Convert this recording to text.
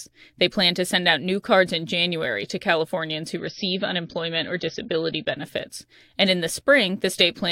They plan to send out new cards in January to Californians who receive unemployment or disability benefits. And in the spring, the state plans